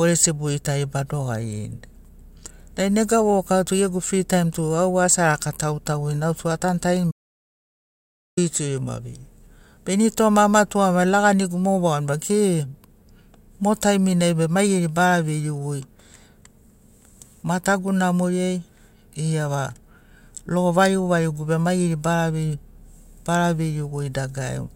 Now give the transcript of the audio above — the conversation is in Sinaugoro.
Fore sebori tari badogaririni. Nai nega vovoka autu gegu fri taim tu au asi araka taguitaguini, autu atanutarini turituri mogo aveini. Be ini toma amatugamagini laganigu moga, e mo taiminai be maigeri bara veiri goi matagu namori ai eiava logo varigu varigugu be maigeri bara veiri, bara veirigoi dagarari,